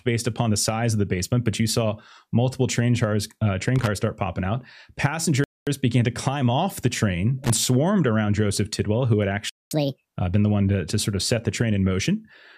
based upon the size of the basement, but you saw multiple train cars, uh, train cars start popping out. Passengers began to climb off the train and swarmed around Joseph Tidwell, who had actually uh, been the one to, to sort of set the train in motion.